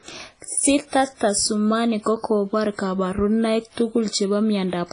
Sita Tyasutami kokobor koborunoik tugul chebo miondap